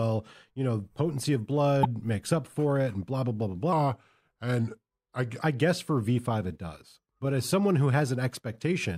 well you know potency of blood makes up for it and blah blah blah blah blah and I, I guess for V5 it does but as someone who has an expectation